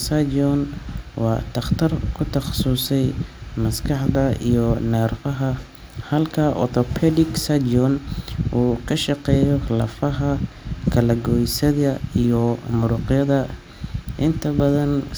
neurosurgeon waa takhtar ku takhasusay maskaxda iyo neerfaha, halka orthopedic surgeon uu ka shaqeeyo lafaha, kala-goysyada iyo muruqyada. Inta badan